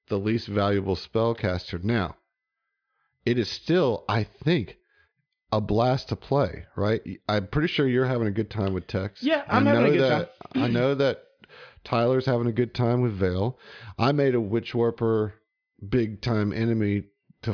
the least valuable spellcaster. Now, it is still, I think, a blast to play, right? I'm pretty sure you're having a good time with Tex. Yeah, I'm I having a good that, time. I know that Tyler's having a good time with Vale. I made a Witch Warper big time enemy to